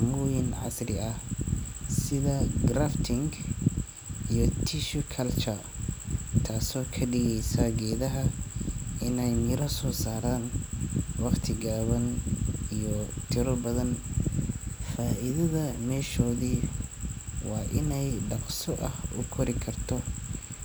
farsamoyin casri ah sida grafting iyo tissue culture taaso ka dhigaysa geedaha inay miira soo saaraan wakhti gaaban iyo tiro badan. Faa'iidada meeshoodii waa inay dhaqsu ah u kori karto